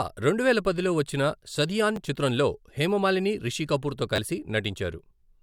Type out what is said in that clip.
రెండువేల పదిలో వచ్చిన సదియాన్ చిత్రంలో హేమమాలిని, రిషి కపూర్తో కలిసి నటించారు.